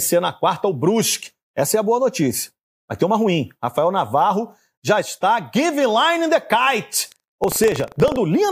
vencer na quarta o Brusque. Essa é a boa notícia. Mas tem uma ruim. Rafael Navarro já está giving line the kite, ou seja, dando linha